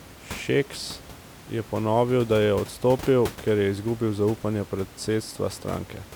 Šeks je ponovil, da je odstopil, ker je izgubil zaupanje predsedstva stranke.